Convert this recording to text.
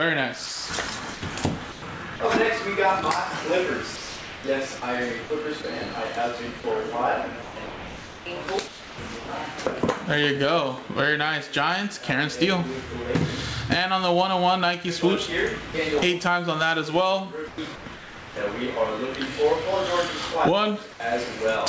Very nice. There you go. Very nice. Giants, Karen Steele. And on the 101 Nike swoops, eight times on that as well. One,